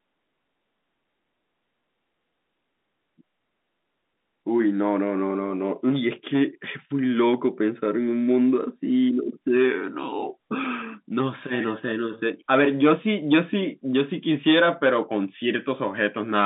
Uy, no, no, no, no, no. Y es que es muy loco pensar en un mundo así, no sé, no. No sé, no sé, no sé. A ver, yo sí, yo sí, yo sí quisiera, pero con ciertos objetos nada